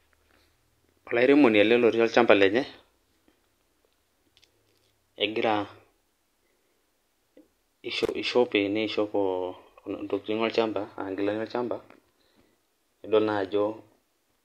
Olairemoni ele lotii olchamba lenye , egira, ishope , neishop ntokitin olchamba ,aa nkilani olchamba, nidol naa ajo